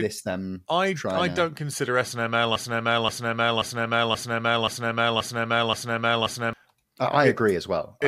this them? I I don't consider S&M Airlines I, I it, agree as well. I